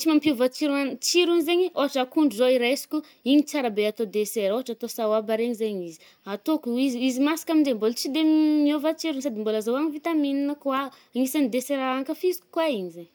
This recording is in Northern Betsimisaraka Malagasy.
tsy mampiôva tsirogna-tsirony zaigny. Ôhatra akondro zao iraisiko, igny tsara be atao desera, ôhatra atao saoaba regny zaigny izy. Atôko izy, izy masaka aminje, bôla tsy de miôva tsiro sady mbô azaoagna vitamina koà. Anisagn’ny desera ankafiziko koà igny zay.